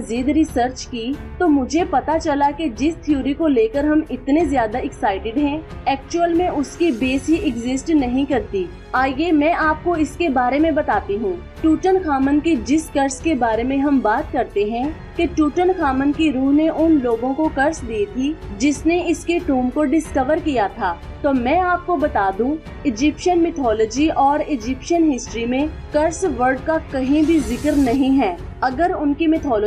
मजीद research की तो मुझे पता चला कि जिस थ्योरी को लेकर हम इतने ज्यादा एक्साइटेड हैं, एक्चुअल में उसकी बेस ही एग्जिस्ट नहीं करती आइए मैं आपको इसके बारे में बताती हूँ टूटन खामन के जिस कर्ज के बारे में हम बात करते हैं कि टूटन खामन की रूह ने उन लोगों को कर्ज दी थी जिसने इसके टूम को डिस्कवर किया था तो मैं आपको बता दूं इजिप्शियन एशियन मिथोलॉजी और इजिप्शियन हिस्ट्री में कर्स वर्ड का कहीं भी जिक्र नहीं है अगर उनकी मिथोलॉजी